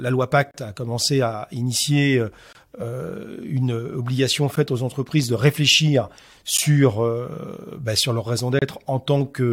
la loi Pacte a commencé à initier une obligation faite aux entreprises de réfléchir sur, ben, leur raison d'être en tant que,